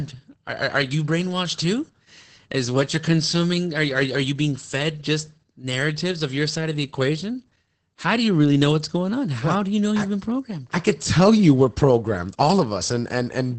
Are, are you brainwashed too? Is what you're consuming? Are, are, are you being fed just narratives of your side of the equation? how do you really know what's going on? How well, do you know you've I, been programmed? I could tell you we're programmed, all of us, and and and